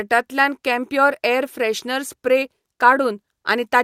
कार्टांतल्यान Campure air freshener spray काडून आनी